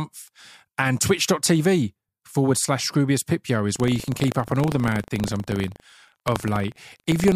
month. And twitch.tv forward slash Scroobius Pipio is where you can keep up on all the mad things I'm doing of late. If you're